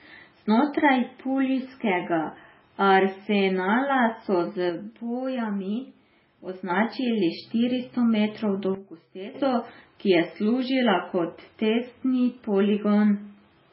Znotraj puljskega Arsenala so z bojami označili štiristo metrov dolgo stezo, ki je služila kot testni poligon.